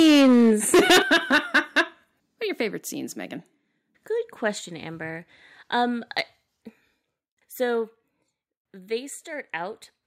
scenes. me. what are your favorite scenes, Megan? Good question, Amber. Um, I, so they start out